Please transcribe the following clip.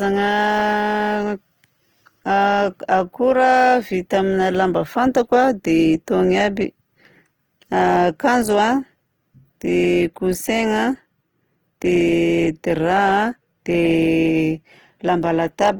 karazagna akora vita amina lamba fantako a dia itony aby: akanjo a, dia coussin a, dia drap a, dia lamba latabatra.